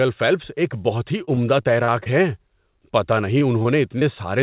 Phelps ایک بہت ہی عمدہ تیراک ہیں۔ پتہ نہیں انہوں نے اتنے سارے